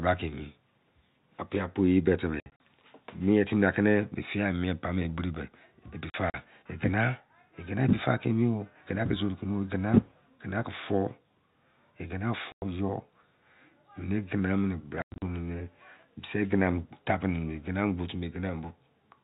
bra kẹ mi opia poye bọwutẹbẹ mien timi a kẹnẹ fiya miẹn paimo egberi mẹ ebi fa egina, egina ebi fakẹ emi yọ, egina foụ sọ me egina me bra ke mu nẹ mẹ sẹ egina mẹ, tabune, egina botimi egina bo